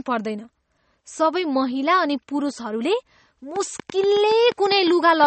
पर्दैन। सबै महिला अनि पुरुषहरूले मुस्किलले कुनै लुगा